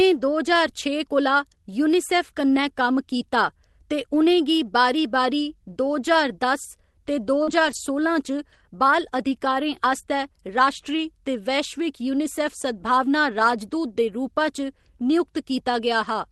दो ज्हार छे कोला यूनिसेफ कन्नै कम्म कीता ते उ'नें गी बारी बारी दो ज्हार दस ते दो ज्हार सोलां च बाल अधिकारें आस्तै राश्ट्री ते वैश्विक यूनिसेफ सद्भावना राजदूत दे रूपा च नयुक्त कीता गेआ हा।